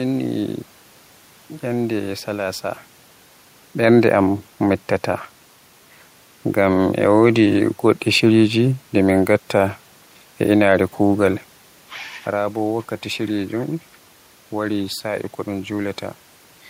nyalde Salasa fuf sai to ɓerde am nawi, ngam mi anndi e wodi goɗɗi shiriji di min ngatta e inaare kuugal am. raa bo wakkati shiri ɗun wari sa'i ko un julaata.